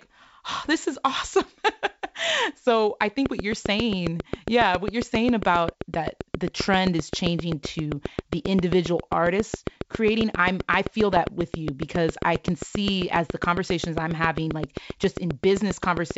oh, this is awesome so I think what you're saying, yeah, what you're saying about that the trend is changing to the individual artists creating i'm i feel that with you because i can see as the conversations i'm having like just in business